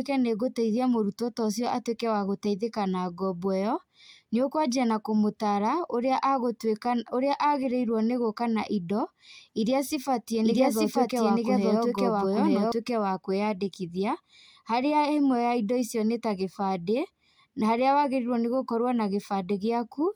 nduĩke nĩngũteithia mũrutwo tocio atuĩke wa gũteithĩka na ngombo ĩyo, nĩ ũkwanjia na kũmũtara ũrĩa agũtuika ũrĩa agĩrĩirwo nĩ gũka na indo irĩa cibatiĩ nĩgetha ũtuĩke wa kũheyo ngombo ĩ yo notuĩke wa kũĩyandĩkithia, harĩa ĩmwe ya indo icio nĩ ta gĩbandĩ. Na harĩa wagĩrĩirwo nĩ gũkorwo na gĩbandĩ gĩaku,